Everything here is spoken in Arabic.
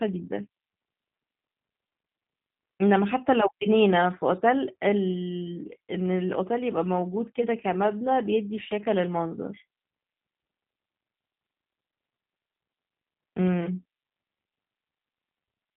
جدا انما حتى لو جنينة في اوتيل ال... ان الاوتيل يبقى موجود كده كمبنى بيدي الشكل للمنظر امم